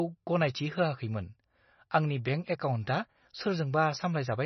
गनायथि होआखैमोन। आंनि बेंक एकाउन्टआ सोरजोंबा सामलायजाबाय